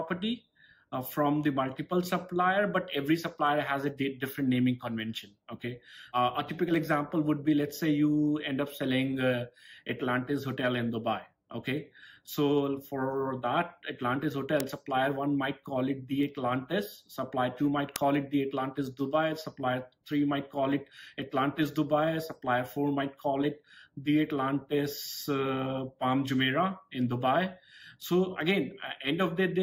property uh, from the multiple supplier, but every supplier has a different naming convention. Okay, uh, a typical example would be let's say you end up selling uh, Atlantis Hotel in Dubai okay so for that atlantis hotel supplier one might call it the atlantis supplier two might call it the atlantis dubai supplier three might call it atlantis dubai supplier four might call it the atlantis uh, palm jumeirah in dubai so again uh, end of the